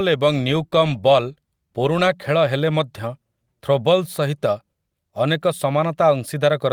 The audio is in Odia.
ଏବଂ ନ୍ୟୁକମ୍ବ ବଲ୍ ପୁରୁଣା ଖେଳ ହେଲେମଧ୍ୟ ଥ୍ରୋବଲ୍ ସହିତ ଅନେକ ସମାନତା ଅଂଶୀଦାର